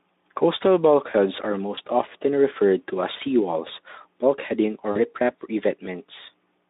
Coastal bulkheads are most often referred to as seawalls, bulkheading, or riprap revetments.